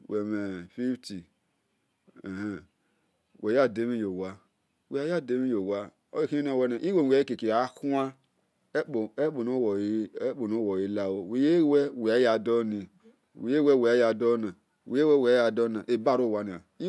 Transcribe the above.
we-mhenso odemhin yo wa ehen igho nuwe yan-kikie-gha khuan ekpo nowe oghi lawo eba-rowania